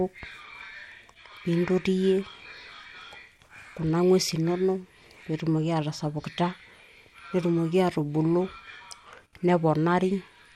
piintotiyie kuna ng'uesi inonok peetumoki aatasapukita netumoki aatubulu neponari